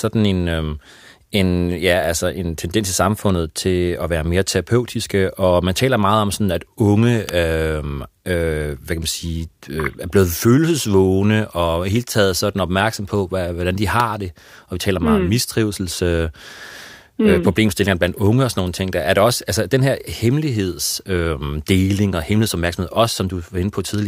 sådan en... Øh en, ja, altså en tendens i samfundet til at være mere terapeutiske, og man taler meget om sådan, at unge øh, øh, hvad kan man sige, øh, er blevet følelsesvågne, og helt taget sådan opmærksom på, hvad, hvordan de har det, og vi taler meget mm. om mistrivsels... Øh, mm. Øh, problemstillinger blandt unge og sådan nogle ting. Der. Er det også, altså den her hemmelighedsdeling øh, og hemmelighedsopmærksomhed, også som du var inde på tidligere,